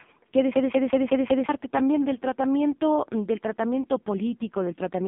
qué decir parte también del tratamiento del tratamiento político, del tratamiento